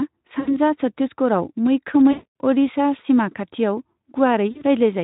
सानजा छत्तीसगढ़आव, मैखोमै अ'डिशा सीमा खाथियाव गुवारै रायज्लायजायो।